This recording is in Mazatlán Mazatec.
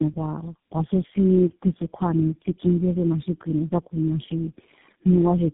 kua̱ ku̱a̱súsín kuisu kjúáa̱ni stíkíndíésúna xí kuine̱ sa ku̱nia xi jnubá xi